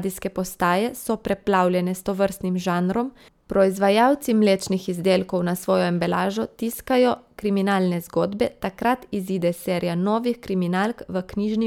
radijske postaje so preplavljene s tovrstnim žanrom, proizvajalci mlečnih izdelkov na svojo embalažo tiskajo kriminalne zgodbe, takrat izide serija novih kriminalk v knjižni